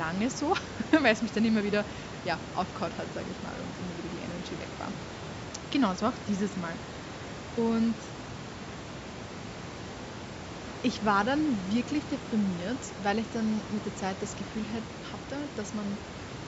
lange so, weil es mich dann immer wieder ja, aufgehört hat, sage ich mal, und immer wieder die Energy weg war. Genau, so auch dieses Mal. Und ich war dann wirklich deprimiert, weil ich dann mit der Zeit das Gefühl hatte, dass man